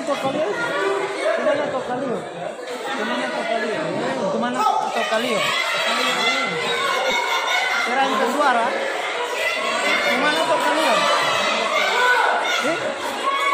kau kalian? Kemana kau kalian? Kemana kau kalian? Kemana kau kalian? Kalian. Kalian Kemana ah. kau kalian?